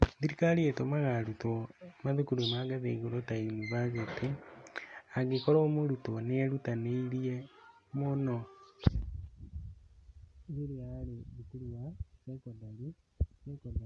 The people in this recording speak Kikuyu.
Thirikari ĩtũmaga arutwo mathukuru-inĩ ma ngathĩ ya igũrũ ta yunibacĩtĩ, angĩkorwo mũrutwo nĩ erutanĩirie mũno rĩrĩa arĩ thukuru wa cekondari